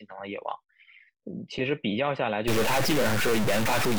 《心疼的野王》，嗯，其实比较下来，就是它基本上是研发出